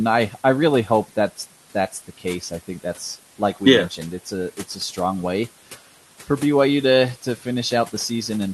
I I really hope that's that's the case. I think that's like we yeah. mentioned, it's a it's a strong way for BYU to to finish out the season and